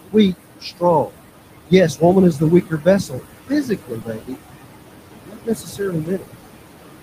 weak, strong Yes, woman is the weaker vessel, physically maybe, but not necessarily mentally,